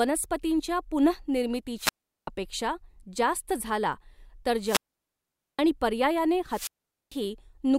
वनस्पतींच्या पुनःनिर्मितीच्या दरापेक्षा जास्त झाला तर आणि पर्यायाने